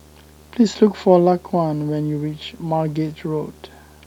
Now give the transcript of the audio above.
please look for Laquan when you reach Margate Road